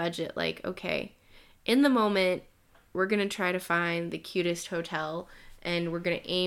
budget like, okay, in the moment, we're going to try to find the cutest hotel and we're going to aim